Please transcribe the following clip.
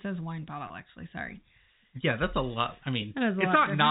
says wine bottle, actually. Sorry. Yeah, that's a lot. I mean, it's not not